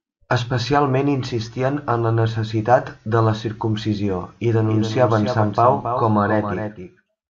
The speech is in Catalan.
Especialment insistien en la necessitat de la circumcisió i denunciaven Sant Pau com a herètic.